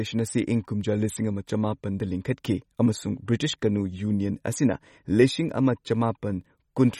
ꯑꯁꯤ ꯏꯪ ꯀꯨꯝꯖꯥ ꯂꯤꯁꯤꯡ ꯑꯃ ꯆꯃꯥꯄꯟꯗ ꯂꯤꯡꯈꯠꯈꯤ꯫ ꯑꯃꯁꯨꯡ ꯕ꯭ꯔꯤꯇꯤꯁ ꯀꯅꯨ ꯌꯨꯅꯤꯌꯟ ꯑꯁꯤꯅ ꯂꯤꯁꯤꯡ ꯑꯃ ꯆꯃꯥꯄꯟ ꯀꯨꯟꯊ꯭ꯔꯥ